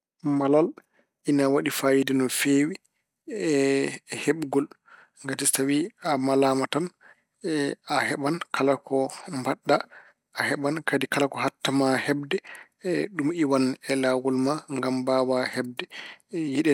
Malal ene waɗi faayiida no feewi e- e heɓgol. Ngati tawi a malaama tan, a heɓan. Kala ko mbaɗɗa, a heɓan. Kadi kala ko haɗta ma heɓde ɗum iwan e laawol ma ngam mbaawa heɓde.